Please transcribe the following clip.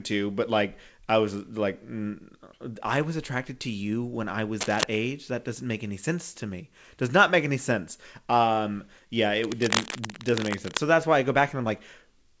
to, but like, I was like, mm, I was attracted to you when I was that age. That doesn't make any sense to me. Does not make any sense. Um, yeah, it didn't, doesn't make sense. So that's why I go back and I'm like,